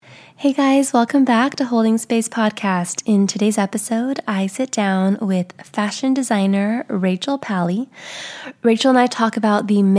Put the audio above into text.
Hey guys, welcome back to Holding Space Podcast. In today's episode, I sit down with fashion designer Rachel Pally. Rachel and I talk about the myth